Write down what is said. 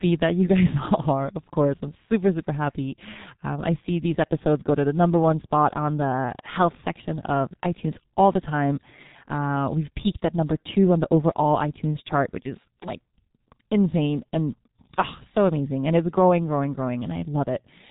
that you guys are of course i'm super super happy um, i see these episodes go to the number one spot on the health section of itunes all the time uh, we've peaked at number two on the overall itunes chart which is like insane and oh, so amazing and it's growing growing growing and i love it